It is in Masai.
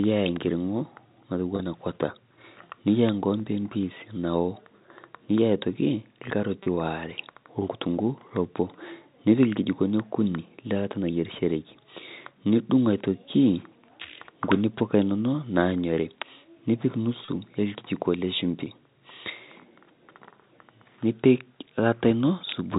eyaa enkiring'o otua ana kwaata, niyaa nkombee e mpiis naoo, niyaa aitokii lkaarotii oare onkutunguu loboo. Nipiik lkijikoni okunii le laata naiyerishoreki. Niduung' aitokii nkuuni mbukaai enono naanyorii, nipiik nusuu elkijikoo le shumbii. Nipiik laata eno suburia